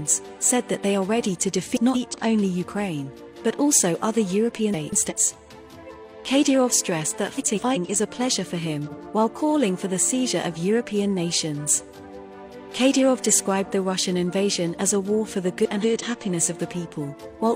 said that they are ready to defeat not only Ukraine, but also other European states. Kadyrov stressed that fighting is a pleasure for him, while calling for the seizure of European nations. Kadyrov described the Russian invasion as a war for the good and happiness of the people, while